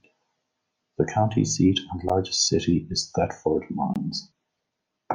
The county seat and largest city is Thetford Mines.